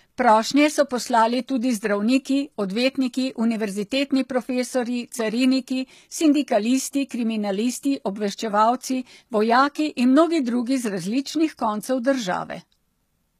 Prošnje so poslali tudi zdravniki, odvetniki, univerzitetni profesorji, cariniki, sindikalisti, kriminalisti, obveščevalci, vojaki in mnogi drugi z različnih koncev države.